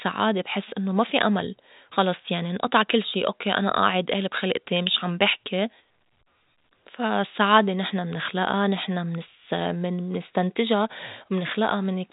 سعادة بحس إنّو ما في أمل خلص يعني انقطع كل شي. أوكّي أنا آعد آلب خلقتي مش عم بحكي فا السّعادة نحن منخلئا، نحن منس- منستنتجا، منخلئا من